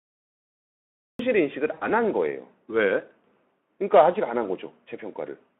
손실 인식을 안 한 거예요. 왜? 그러니까 아직 안 한 거죠 재평가를.